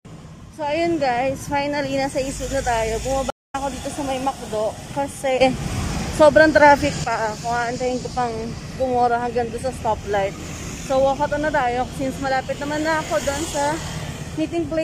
So, ayun guys. Finally, nasa isip na tayo. Bumaba na ako dito sa may McDo. Kasi, sobrang traffic pa. Kuhaantayin ko pang gumora hanggang doon sa stoplight. So, walk out na tayo since malapit naman na ako doon sa meeting place